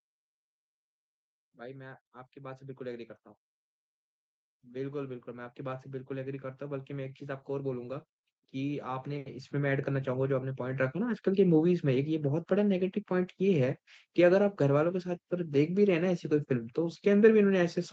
भाई मैं आपकी बात से बिल्कुल एग्री करता हूँ बिल्कुल बिल्कुल मैं आपकी बात से बिल्कुल एग्री करता हूँ बल्कि मैं एक चीज आपको और बोलूंगा कि आपने इसमें मैं ऐड करना चाहूंगा जो आपने पॉइंट रखा ना आजकल की मूवीज में एक ये बहुत बड़ा नेगेटिव पॉइंट ये है कि अगर आप घर वालों के साथ पर देख भी रहे हैं ना ऐसी कोई फिल्म तो उसके अंदर भी उन्होंने ऐसे